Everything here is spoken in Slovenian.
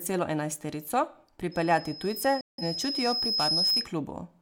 celo enajsterico, pripeljati tujce, ki ne čutijo pripadnosti klubu.